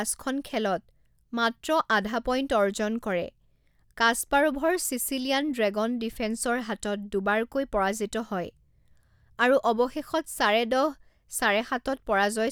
পাঁচখন খেলত মাত্ৰ আধা পইণ্ট অৰ্জন কৰে কাস্পাৰোভৰ চিচিলিয়ান ড্ৰেগন ডিফেন্সৰ হাতত দুবাৰকৈ পৰাজিত হয় আৰু অৱশেষত চাৰে দহ চাৰে সাতত পৰাজয়